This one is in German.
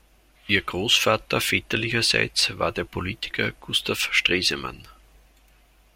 Ihr Großvater väterlicherseits war der Politiker Gustav Stresemann.